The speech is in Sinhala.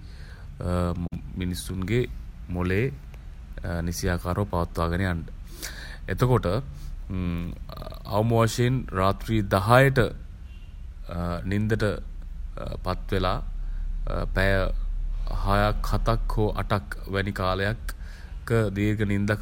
මිනිස්සුන්ගේ මොලේ නිසියාකාරව පවත්වා ගෙන යන්න. එතකොට අවම වශයෙන් රාත්‍රී දහයට නින්දට පත් වෙලා පැය හයක් හතක් හෝ අටක් වැනි කාලයක් ක දීර්ඝ නින්දක්